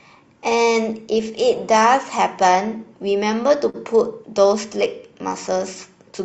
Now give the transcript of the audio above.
and if it does happen remember to put those leg muscles to